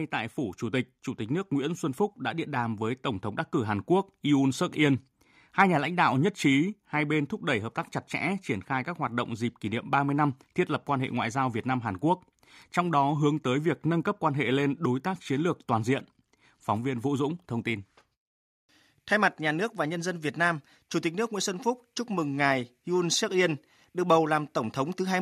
tại Phủ Chủ tịch, Chủ tịch nước Nguyễn Xuân Phúc đã điện đàm với Tổng thống đắc cử Hàn Quốc Yoon suk yeol Hai nhà lãnh đạo nhất trí, hai bên thúc đẩy hợp tác chặt chẽ, triển khai các hoạt động dịp kỷ niệm 30 năm thiết lập quan hệ ngoại giao Việt Nam Hàn Quốc, trong đó hướng tới việc nâng cấp quan hệ lên đối tác chiến lược toàn diện. Phóng viên Vũ Dũng thông tin. Thay mặt nhà nước và nhân dân Việt Nam, Chủ tịch nước Nguyễn Xuân Phúc chúc mừng ngài Yoon Suk Yeol được bầu làm tổng thống thứ